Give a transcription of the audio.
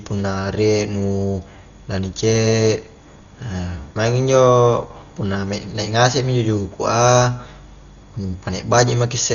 punna rie nu la ni ce' maing injo punna naik asek minjo juku' a panaik baji maki isse